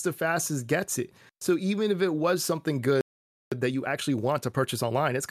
the fastest gets it. So even if it was something good that you actually want to purchase online, it's